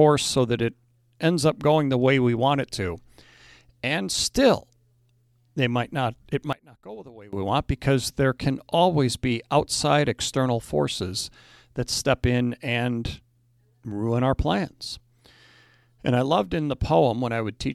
course so that it ends up going the way we want it to. And still, they might not it might not go the way we want because there can always be outside external forces that step in and ruin our plans. And I loved in the poem, when I would teach